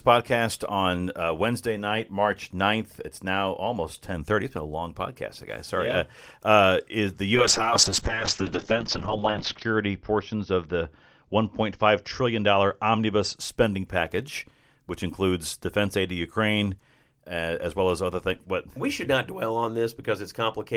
podcast on uh, Wednesday night, March 9th, it's now almost 10:30. It's been a long podcast, guys. Sorry. Yeah. Uh, uh, is the U.S. House has passed the defense and homeland security portions of the 1.5 trillion dollar omnibus spending package, which includes defense aid to Ukraine, uh, as well as other things. What we should not dwell on this because it's complicated.